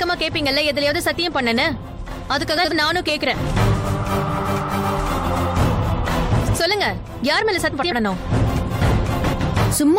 கேப்பீங்கல்ல எதுலயாவது சத்தியம் பண்ணனு அதுக்காக தான் நானும் கேக்குறேன் சொல்லுங்க யார் மேல சத்தியம் பண்ணணும் சும்மா